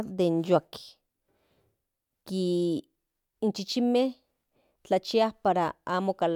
den yoatlin chichime tlachia para amo